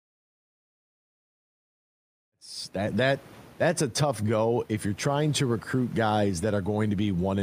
in and out, one and done. And that's that that that's a tough go if you're trying to recruit guys that are going to be one